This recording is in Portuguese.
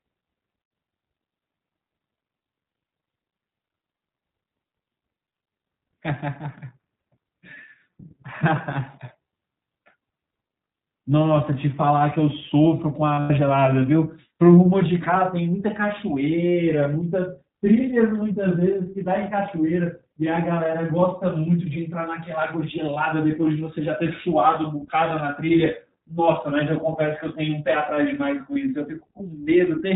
Nossa, te falar que eu sofro com água gelada, viu? Pro rumo de cá tem muita cachoeira, muita trilhas muitas vezes que dá em cachoeira e a galera gosta muito de entrar naquela água gelada depois de você já ter suado um bocado na trilha. Nossa, mas eu confesso que eu tenho um pé atrás demais com isso. Eu fico com medo